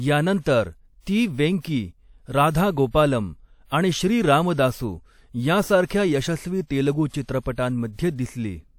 यानंतर, ती वेंकी, राधा गोपालम आणि श्री रामदासू यांसारख्या यशस्वी तेलुगू चित्रपटांमध्ये दिसली.